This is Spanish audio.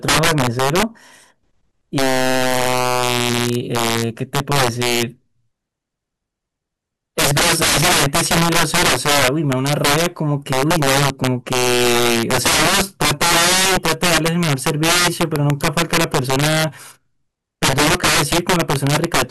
trabajo de mesero y eh, ¿qué te puedo decir? Es gros, a veces la gente sí es muy grosera, o sea, uy, me da una rabia como que, uy, no, como que, o sea, uno los trata bien, trata de darles el mejor servicio, pero nunca falta la persona, perdón lo que voy a decir, como la persona